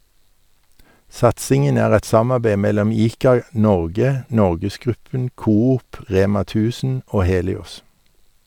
Satsingen er et samarbeid mellom ICA-Norge, NorgesGruppen, Coop, Rema 1000 og Helios.